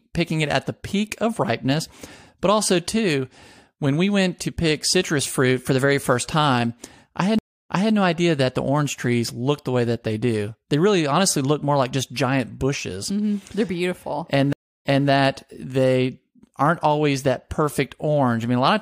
picking it at the peak of ripeness, but also too, when we went to pick citrus fruit for the very first time, I had no idea that the orange trees look the way that they do. They really honestly look more like just giant bushes. Mm-hmm. They're beautiful. And that they aren't always that perfect orange. I mean, a lot of